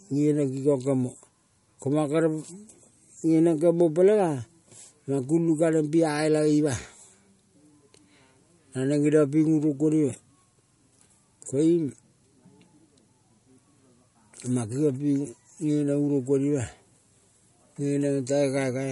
Nge neng kingong kemo, ko manga kere nge neng kemo pelenga mang kulung kaneng pia elave ima-a. Naneng geniong ping urong kuonive koiung mang kengiong ping nge neng urong kuonivea nge neng tange kaikai.